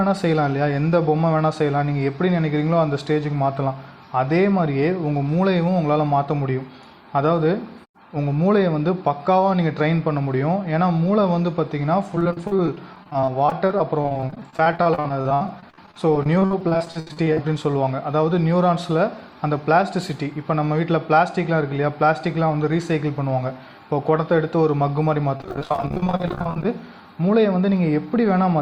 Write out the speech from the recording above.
வேணால் செய்யலாம் இல்லையா எந்த பொம்மை வேணால் செய்யலாம் நீங்கள் எப்படி நினைக்கிறீங்களோ அந்த ஸ்டேஜுக்கு மாற்றலாம் அதே மாதிரியே உங்கள் மூளையவும் உங்களால் மாற்ற முடியும் அதாவது உங்கள் மூளையை வந்து பக்காவாக நீங்கள் ட்ரெயின் பண்ண முடியும் ஏன்னா மூளை வந்து பார்த்திங்கன்னா ஃபுல் அண்ட் ஃபுல் வாட்டர் அப்புறம் ஃபேட்டால் ஆனது தான் ஸோ நியூரோ பிளாஸ்டிசிட்டி அப்படின்னு சொல்லுவாங்க அதாவது நியூரான்ஸில் அந்த பிளாஸ்டிசிட்டி இப்போ நம்ம வீட்டில் பிளாஸ்டிக்லாம் இருக்கு இல்லையா பிளாஸ்டிக்லாம் வந்து ரீசைக்கிள் பண்ணுவாங்க இப்போ குடத்தை எடுத்து ஒரு மக்கு மாதிரி மாற்றுறது ஸோ அந்த மாதிரிலாம் வந்து மூளையை வந்து நீங்கள் எப்படி வேணால்